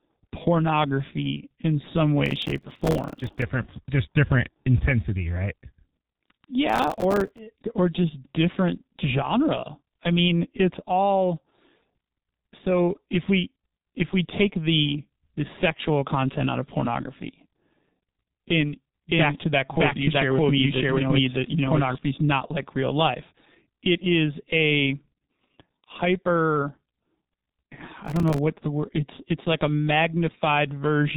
pornography in some way, shape, or form. Just different, just different intensity, right? Yeah, or or just different genre. I mean, it's all. So if we if we take the the sexual content out of pornography in back to that quote that you share with me that you know it's pornography is not like real life it is a hyper i don't know what the word it's it's like a magnified version